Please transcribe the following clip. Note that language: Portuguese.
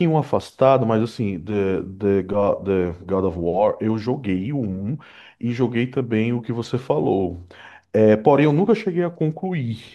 afastado, mas assim, The, The God, The God of War, eu joguei o 1 e joguei também o que você falou. É, porém, eu nunca cheguei a concluir.